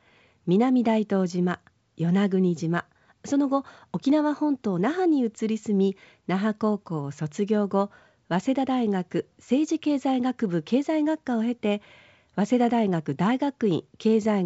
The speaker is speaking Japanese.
南大東島、与那国島、その後沖縄本島那覇に移り住み那覇高校を卒業後早稲田大学政治経済学部経済学科を経て早稲田大学大学院経済